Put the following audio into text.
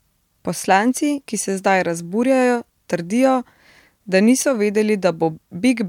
Poslanci, ki se zdaj razburjajo, trdijo, da niso vedeli, da bo Big